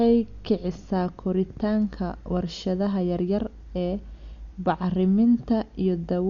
kicisaa koritaanka warshadaha yaryar ee bacriminta iyo